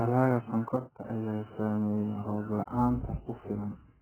Dalagga sonkorta ayaa saameeyay roob la�aanta ku filan.